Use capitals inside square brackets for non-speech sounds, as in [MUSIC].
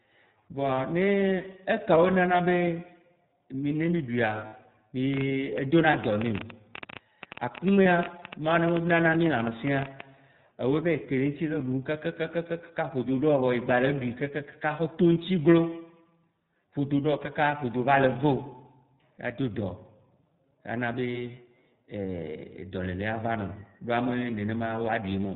Voa ne ekawoe nana be mi ne mi ɖuia mi edona dɔ mio? Akumɛ ma yi ne nana mi lãmesĩa, ewòe va yi ke ɖe ŋti le ɖum kkkkk ka ƒodo ɖɔ wò vɔa egba le ɖui kkkk ka xɔ to ŋti glo, ƒodo ɖɔ wò kaka ƒodo va le ve wò, ado wò dɔ, ana be [HESITATION] dɔlele ava nɔ ɖoa me nenema woa ɖui ye mɔ.